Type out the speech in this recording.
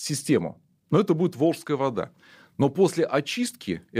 систему. Но это будет волжская вода. Но после очистки